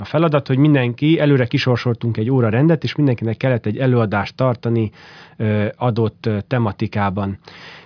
a feladat, hogy mindenki, előre kisorsoltunk egy óra rendet, és mindenkinek kellett egy előadást tartani adott tematikában